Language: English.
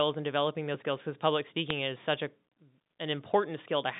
skills and developing those skills because public speaking is such a an important skill to